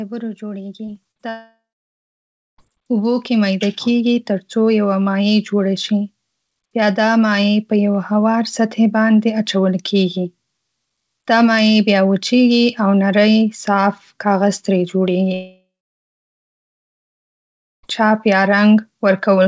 فایبرو جوړېږي. دا اوبو کې ميده کېږي ترڅو یوه مایع جوړه شي. بیا دا مایع په یوه هوار سطحې باندې اچول کېږي. دا مایع بیا وچېږي او نری، صاف کاغذ ترې جوړیږي. چاپ یا رنګ ورکول